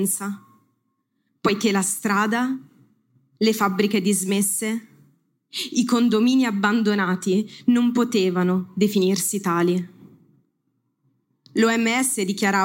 poiché la strada, le fabbriche dismesse, i condomini abbandonati non potevano definirsi tali. L'OMS dichiarava